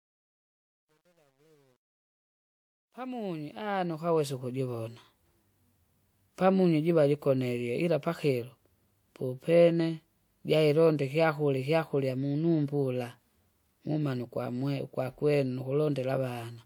jikwendelea vulevule, pamunyi aaha! nukawesa ukujivona, pamunyi jiva jikonelie ila pakilo, popene, jailonda ikyakula ikyakulya munumbula, mumane ukwamwe ukwakwenu nukulondela avana.